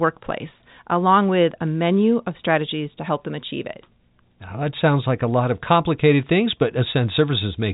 workplace, along with a menu of strategies to help them achieve it. Now, that sounds like a lot of complicated things, but Ascend Services makes